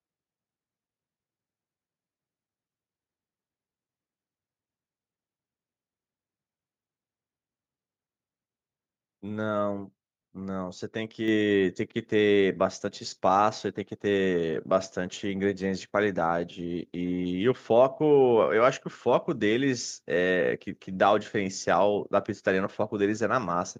Não, não. Você tem que, tem que ter bastante espaço e tem que ter bastante ingredientes de qualidade. E, e o foco, eu acho que o foco deles é que, que dá o diferencial da pizza italiana, o foco deles é na massa,